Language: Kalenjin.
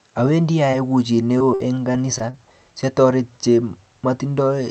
Awandi aeku chi neo eng kanisa siatoret che matindo